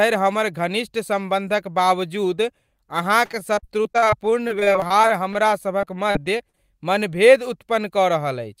धरि हमर घनिष्ठ सम्बन्धक बावजूद अहाँक शत्रुतापूर्ण व्यवहार हमरासभक मध्य मनभेद उत्पन्न कऽ रहल अछि।